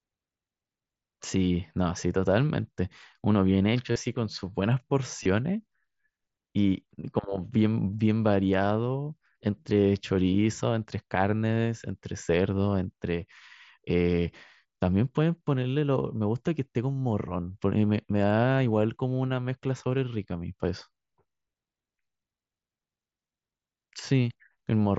Sí, no, sí, totalmente. Uno bien hecho así con sus buenas porciones y como bien, bien variado entre chorizo, entre carnes, entre cerdo, entre Eh, también pueden ponerle lo. Me gusta que esté con morrón. porque me, me da igual como una mezcla sobre rica a mí, para eso. Sí, el morrón